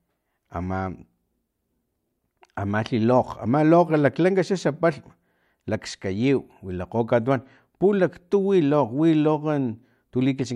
ama amalhi lokg ama lokg laklanka xa palhm lakxkayiw wilakgo katuwan pulaktu wi lokg wi lokg tu likilhxinkan